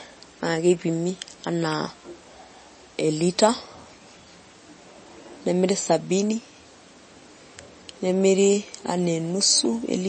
naa keipimi enaa elita nemiri sabini, nemiri enaa enusu